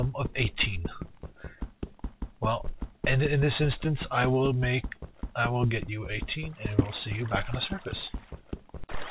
of 18. Well, in, in this instance, I will make I will get you 18, and we'll see you back on the surface